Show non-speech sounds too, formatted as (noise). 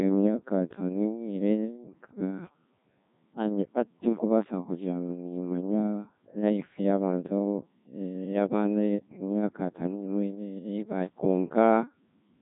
emyaka ataano ehwire a- nka naanye hati tinkubaasa kugira ngu niimanya life y'abantu (hesitation) ey'abaana emyaka ataano enyima ei konka